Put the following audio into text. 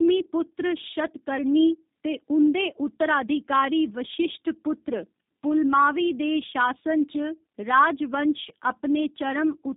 गौतमीपुत्र शतकर्णी ते उं'दे उत्तराधिकारी वशिश्ठपुत्र पुलमावी दे शासन च राजवंश अपने चरम